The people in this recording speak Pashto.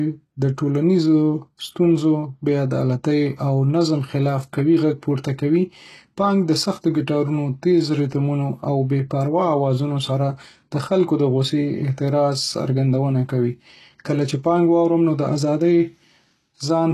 د ټولنیزو ستونزو، بې عدالتۍ، او د نظم خلاف قوي غږ پورته کوي. پانک د سختو ګیټارونو، تېز ریتمونو، او بې‌پروا آوازونو سره د خلکو د غوسې او اعتراض څرګندونه کوي. کله چې پانک واورم، نو د ازادۍ، ځان